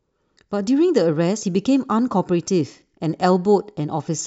but during the arrest he became uncooperative and elbowed an officer